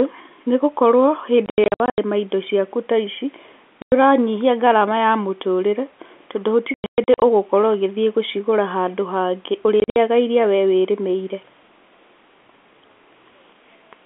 nĩ gũkorwo hĩndĩ ĩrĩa warĩma indo ciaku ta ici, ũranyihia ngarama ya mũtũrĩre tondũ gũtirĩ hĩndĩ ũgũkorwo ũgĩthiĩ gũcigũra handũ hangĩ, ũrĩrĩaga iria we wĩrĩmĩire.